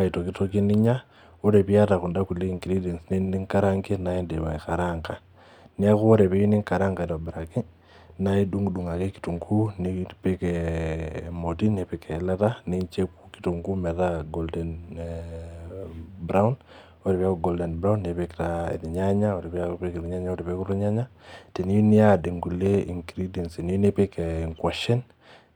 aitokitokie ninyia ore piata kunda kulie ingredients ni ningarangie naindim aikaranga niaku ore piu ninkarang aitobiraki naidung'udung ake kitunguu nipik eh emoti nipik eilata ninche eku kitunguu metaa golden eh brown ore piaku golden brown nipik taa irnyanya ore piipik irnyanya ore peeku irnyanya teniu niad inkulie ingredients eniu nipik eh inkuashen